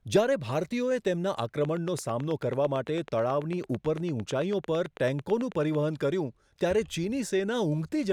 જ્યારે ભારતીયોએ તેમના આક્રમણનો સામનો કરવા માટે તળાવની ઉપરની ઊંચાઈઓ પર ટેન્કોનું પરિવહન કર્યું, ત્યારે ચીની સેના ઊંઘતી